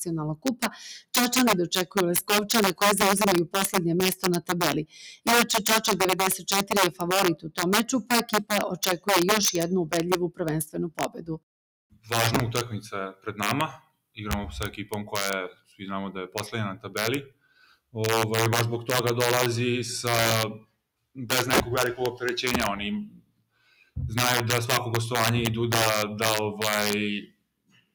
nacionalnog kupa, Čačani dočekuju Leskovčane koji zauzimaju poslednje mesto na tabeli. Inače, Čačak 94 je favorit u tom meču, pa ekipa očekuje još jednu ubedljivu prvenstvenu pobedu. Važna utakmica je pred nama, igramo sa ekipom koja je, svi znamo da je poslednja na tabeli, ovaj, baš zbog toga dolazi sa, bez nekog velikog opterećenja, oni znaju da svako gostovanje idu da, da ovaj,